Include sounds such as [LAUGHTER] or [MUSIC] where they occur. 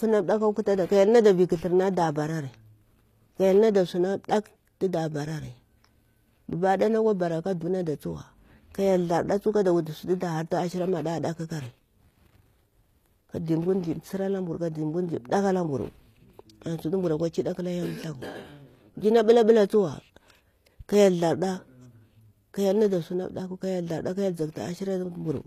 na ɗaku akwa ɗufada kwa vi ƙathur natu da barari ka hyel nada suma ɗak tuda bara bubuɗe nakwa bara da dunada tsuwa ka hyel ɗa thuwa ka da wutu sutu da hartu ashira maɗaɗa ƙakari ka dimburu zi msira lamburu daklaamburu an sutu mburu akwa ƙida akala hyel thaku mji na [NOISE] mɓula ɓula tsuwa ka hyel tharɗa ka hyel nada suna ɗaku ka hyel tharɗa kahyel zaktu ashira da.